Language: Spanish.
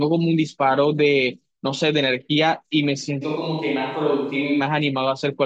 como un disparo de, no sé, de energía y me siento como que más productivo y más animado a hacer